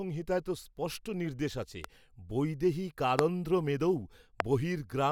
মনুসংহিতায় তো স্পষ্ট নির্দেশ আছে বৈদেহিকাদন্ধ্রমেদৌ বহির্গ্রাম